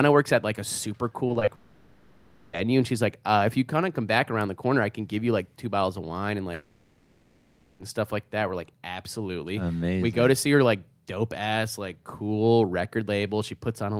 works at like a super cool like venue, and she's like, uh, if you kind of come back around the corner, I can give you like two bottles of wine and like and stuff like that. We're like, absolutely. Amazing. We go to see her like dope ass like cool record label. She puts on a